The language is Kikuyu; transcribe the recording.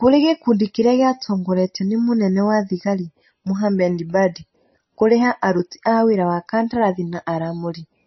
kũrĩ gĩkundi kĩrĩa gĩatongoretio nĩ mũnene wa thigari Mohammed Badi. Kũrĩha aruti wĩra wa kandarathi, na aramũri.